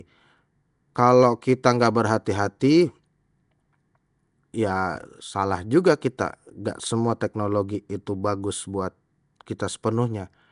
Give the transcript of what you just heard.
kalau kita nggak berhati-hati ya salah juga kita nggak semua teknologi itu bagus buat kita sepenuhnya